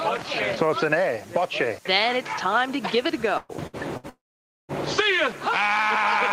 bocce. So it's an A, bocce. Then it's time to give it a go. See ya! Ah